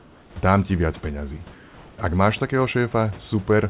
dám ti viac peňazí. Ak máš takého šéfa, super,